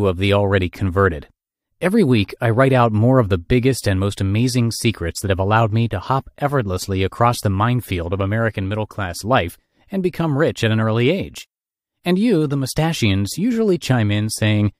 of the already converted. Every week, I write out more of the biggest and most amazing secrets that have allowed me to hop effortlessly across the minefield of American middle class life and become rich at an early age. And you, the mustachians, usually chime in saying,